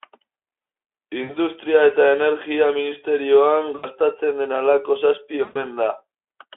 Industria eta Energia ministerioan gastatzen den halako zazpi omen da.